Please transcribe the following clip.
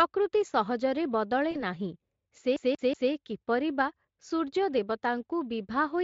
ପ୍ରକୃତି ସହଜରେ ବଦଳେ ନାହିଁ, ସେ କିପରି ବା ସୂର୍ଯ୍ୟଦେବତାଙ୍କୁ ବିଭା